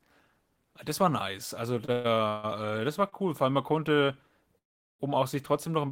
Das war nice. Also da, äh, das war cool. Vor allem man konnte, um auch sich trotzdem noch ein